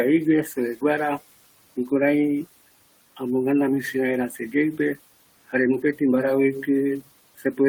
ikavigue seveguara, jukurai amogana misi vaera seyeɨpe, jare moeti mbaravɨkɨ se puere